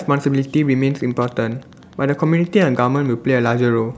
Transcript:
responsibility remains important but the community and government will play A larger role